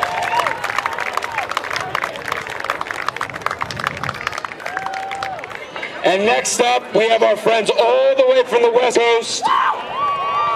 And next up, we have our friends all the way from the West Coast.